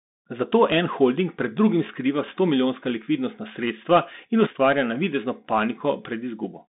Zato en holding pred drugim skriva stomilijonska likvidnostna sredstva in ustvarja navidezno paniko pred izgubo.